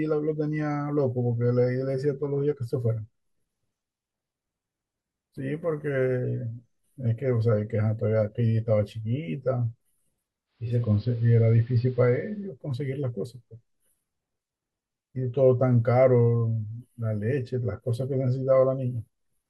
lo, lo tenía loco, porque le, le decía todos los días que se fuera. Sí, porque es que, o sea, que ajá, todavía aquí estaba chiquita. y se conse- y era difícil para ellos conseguir las cosas. pues. Y todo tan caro, la leche, las cosas que necesitaba la niña.